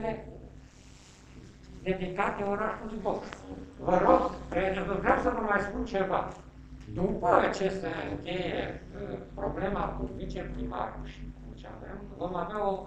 dedicate orașului Box. Vă rog, eh, vreau să vă mai spun ceva. După ce se încheie eh, problema cu viceprimarul și cu ce avem, vom avea o